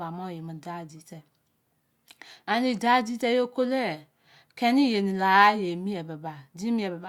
bradide oyor dadine laaye emi gba iba